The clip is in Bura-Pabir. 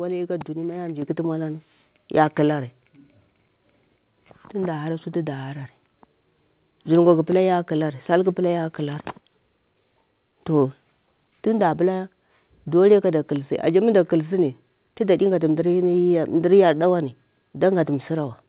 rala ka duni ya ƙatu maulani ya ƙalari tunda hara sutu da harari zirkwa ƙa pula ya ƙalari mzir sal ƙa pula ya ƙalari to tunda pula dola sai da ƙalsi ashe muda ƙalsini tudaɗi ghatu garir ɗar yaɗa wani da ghatu msirwa